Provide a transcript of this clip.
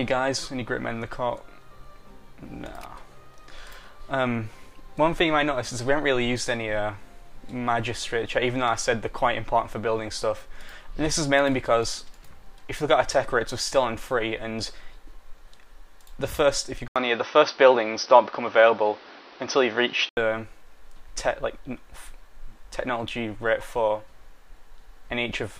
guys? Any great men in the court? Nah. Um, one thing you might notice is we haven't really used any uh, magistrature, even though I said they're quite important for building stuff. And this is mainly because if you look at attack rates, we're still on 3, and the first if you go on here the first buildings don't become available until you've reached um, te like technology rate for in each of